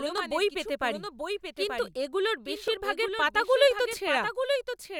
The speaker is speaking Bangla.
ভালো মানের কিছু পুরনো বই পেতে পারি, কিন্তু এগুলোর বেশিরভাগের পাতাগুলোই তো ছেঁড়া।